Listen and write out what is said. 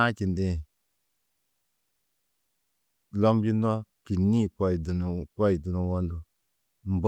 čindĩ lobnjunno kînniĩ ko di dunuũ-dunuwo mbo